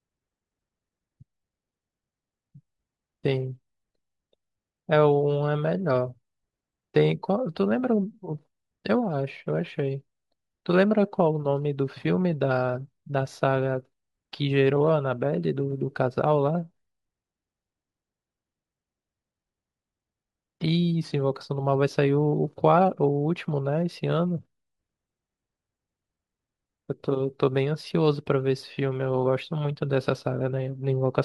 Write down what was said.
Tem. É o um é melhor. Tem. qual- Tu lembra? o- Eu acho, eu achei. Tu lembra qual o nome do filme da, da saga que gerou a Annabelle, do, do casal lá? Isso, Invocação do Mal vai sair o, o, qua- o último, né, esse ano. Eu tô, tô bem ansioso pra ver esse filme. Eu gosto muito dessa saga, né, da Invocação